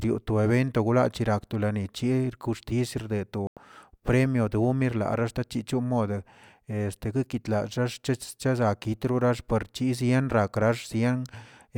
chirio to evento gwlachiraktolane yer joxtixs de to premio to mirlare xtachicho mode, guekitlallcha xchechz chda yitrorax puert' yizien rakrax zien,